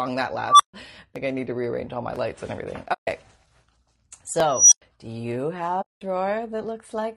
long that lasts. I think I need to rearrange all my lights and everything. Okay. So, do you have drawer that looks like